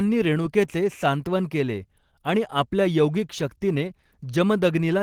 त्यांनी रेणुकेचे सांत्वन केले आणि आपल्या यौगिक शक्तीने जमदग्नीला